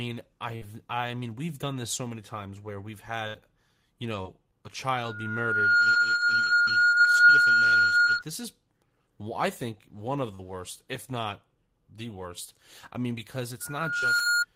mean, I've I mean, we've done this so many times where we've had, you know, a child be murdered in in in different manners, but this is I think one of the worst, if not the worst. I mean, because it's not just